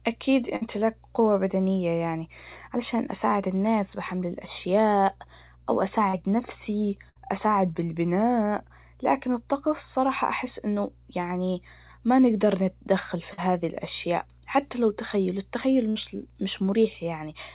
أكيد إمتلاك قوة بدنية, يعني علشان أساعد الناس, واحمل أشياء, وأساعد نفسي, أساعد بالبناء, لكن الطقس, صراح أحس إنه يعني, ما نقدر نتدخل في هادي الأشياء, حتى لو تخيل, التخيل مش ل- مش مريح يعني,